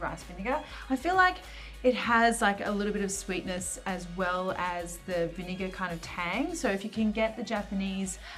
rice vinegar. I feel like it has like a little bit of sweetness as well as the vinegar kind of tang. So if you can get the Japanese